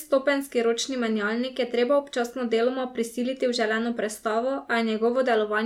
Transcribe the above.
Šeststopenjski ročni menjalnik je treba občasno deloma prisiliti v želeno prestavo, a je njegovo delovanje